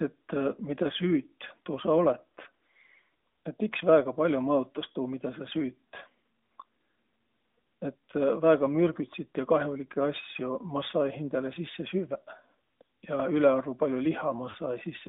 et midä süüt, tuu sa olõt. Et iks väega pall'o mõotas tuu, midä sa süüt. Et väega mürgütsit ja kah'olikkõ asjo massa-ai hindäle sisse süvväq. Ja ülearvo lihha massa-ai sisse